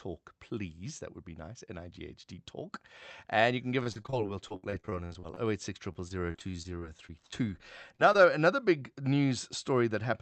Talk, please. That would be nice. N I G H D Talk. And you can give us a call. We'll talk later on as well. 086 2032. Now, though, another big news story that happened